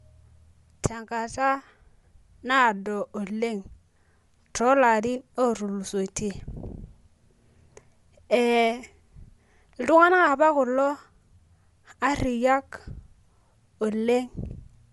tenkata naado oleng too larin otulusoitie eh iltunganak apa kulo ariyiak oleng